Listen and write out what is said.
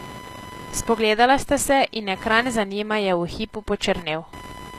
Spogledala sta se in ekran za njima je v hipu počrnel.